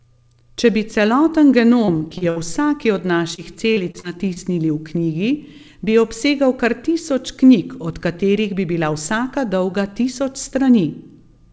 Če bi celoten genom, ki je v vsaki od naših celic, natisnili v knjigi, bi obsegal kar tisoč knjig, od katerih bi bila vsaka dolga tisoč strani!